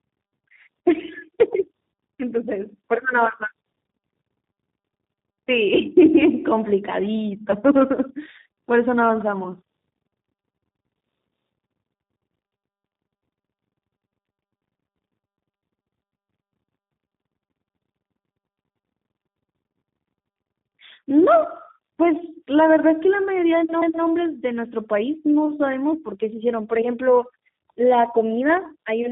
Entonces, por eso no avanzamos. Sí, complicadito. Por eso no avanzamos. No, Pues la verdad es que la mayoría de nombres de nuestro país no sabemos por qué se hicieron. Por ejemplo, la comida, hay